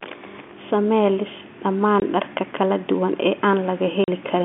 samee liis dhammaan dharka kala duwan ee aan laga heli karin